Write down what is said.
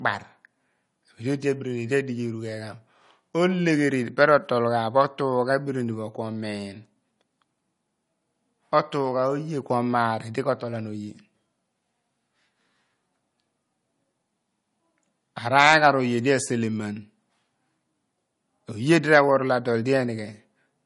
akpar bidi odi abirini d ndghi eru egham otuugha abirinipho ku omiin otuu-gha oye ku omar id kololan oye araghara oye d seleman oye d rawa oral adol de enighe